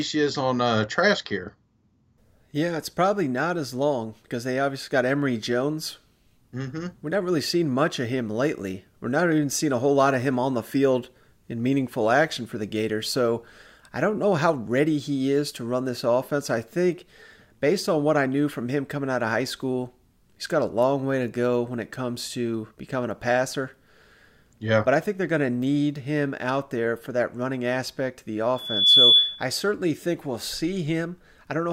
leash is on uh, Trask here? Yeah, it's probably not as long because they obviously got Emory Jones. Mm-hmm. We're not really seeing much of him lately. We're not even seeing a whole lot of him on the field in meaningful action for the Gators. So I don't know how ready he is to run this offense. I think, based on what I knew from him coming out of high school, he's got a long way to go when it comes to becoming a passer. Yeah. But I think they're going to need him out there for that running aspect to the offense. So I certainly think we'll see him. I don't know